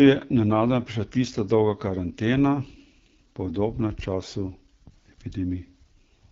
je nenadoma prišla tista dolga karantena, podobna času epidemij.